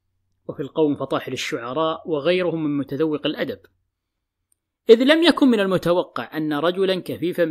وفي القوم فطاحل الشعراء وغيرهم من متذوق الأدب إذ لم يكن من المتوقع أن رجلا كفيفا